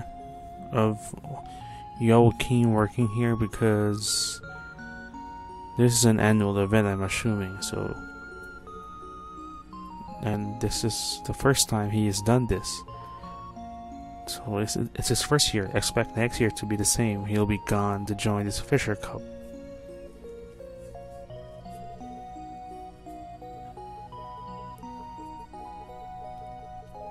of Joaquin working here? Because this is an annual event, I'm assuming, so and this is the first time he has done this. So it's, it's his first year. Expect next year to be the same. He'll be gone to join this Fisher Cup.